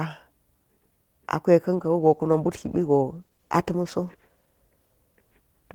a kweka̱n wugo ku no mbutla gibi go a ta̱mso